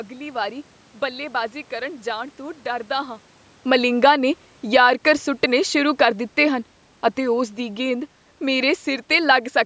ਅਗਲੀ ਵਾਰੀ ਬੱਲੇਬਾਜ਼ੀ ਕਰਨ ਜਾਣ ਤੋਂ ਡਰਦਾ ਹਾਂ। ਮਲਿੰਗਾ ਨੇ ਯਾਰਕਰ ਸੁੱਟਣੇ ਸ਼ੁਰੂ ਕਰ ਦਿੱਤੇ ਹਨ ਅਤੇ ਉਸ ਦੀ ਗੇਂਦ ਮੇਰੇ ਸਿਰ 'ਤੇ ਲੱਗ